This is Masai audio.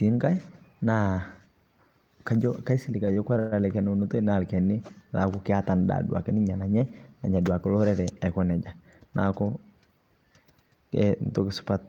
sii nkai naa kajoo kaisiling' kore ele lchani eunutoi naa lchani naaku keeta ndaa ninye nanyai. Nanyaa duake ninchee lorerek aiko nejaa. Naaku e ntoki supaat